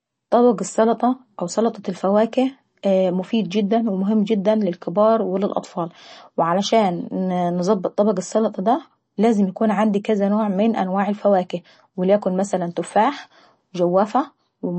طبق السلطة او سلطة الفواكه مهم جدا ومفيد جدا للكبار وللاطفال. وعشان نظبط طبق السلطة دا لازمايكون عيندي كذا نوع من أنواع الفواكه، وليكن مثلا التفااح، وجوافة